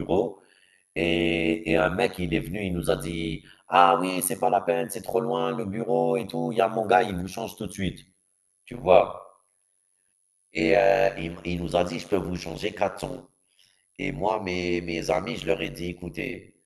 bureau et, et un mec, il est venu, il nous a dit Ah oui, c'est pas la peine, c'est trop loin, le bureau et tout. Il y a mon gars, il vous change tout de suite. Tu vois Et euh, il, il nous a dit Je peux vous changer 400. Et moi, mes, mes amis, je leur ai dit Écoutez,